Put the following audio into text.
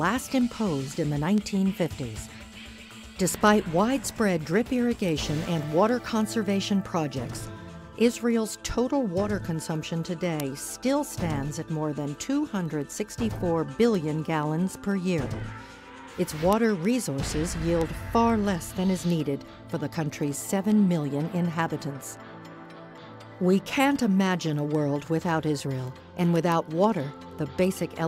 last imposed in the 1950s. Despite widespread drip irrigation and water conservation projects, Israel's total water consumption today still stands at more than 264 billion gallons per year. Its water resources yield far less than is needed for the country's 7 million inhabitants. We can't imagine a world without Israel, and without water, the basic